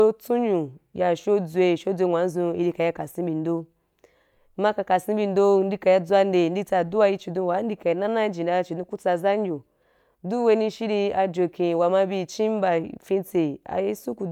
tsunyo ya asho adzuí asho dzunwazun i ri ka i ka sen bi ndo mma ka ka sen bí ndo ndi ka i tswande ndi ka tsa dua yí chídon wa ndí ka í nana í jen ra chidon ku tsazan yo duk we ní shiri ajo ken wa ma bi chin ba ah a fen tse a yesu ku